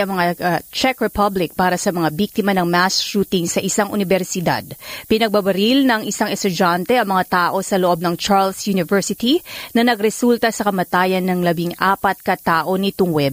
ang mga uh, Czech Republic para sa mga biktima ng mass shooting sa isang universidad. Pinagbabaril ng isang estudyante ang mga tao sa loob ng Charles University na nagresulta sa kamatayan ng labing apat katao nitong